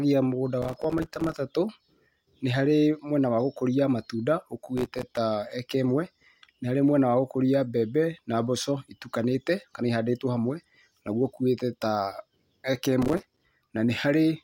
mũgũnda wakwa maita matatũ, nĩharĩ mwĩna wa gũkũria matũnda ũkuuĩte ta acre ĩmwe, nĩharĩ mwĩna wa gũkũria mbembe na mboco itũkanĩte kana ihandĩtwo hamwe nagũo ũkuuĩte ta acre ĩmwe, na nĩ harĩ